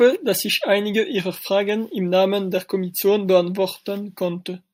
dass ich einige Ihrer Fragen im Namen der Kommission beantworten konnte.